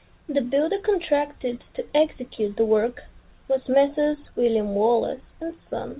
The builder contracted to execute the work was Messrs William Wallace and Son.